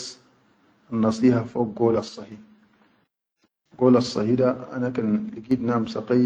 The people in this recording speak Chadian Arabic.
nasiha fog gulasahi, gulassahi da ana kan ligit nadum kabir